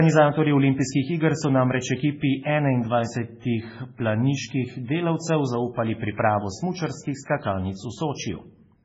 Organizatorji olimpijskih iger so namreč ekipi enaindvajsetih planiških delavcev zaupali pripravo smučarskih skakalnic v Sočiju.